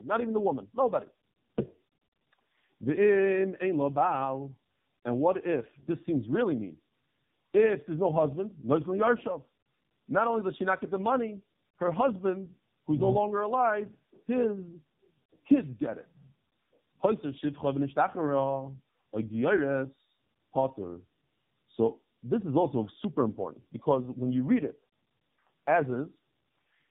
not even the woman, nobody. V'im ein lo baal. And what if, this seems really mean, if there's no husband, nois yarshav. Not only does she not get the money, her husband, who's no longer alive, his kids get it. So this is also super important because when you read it, as is,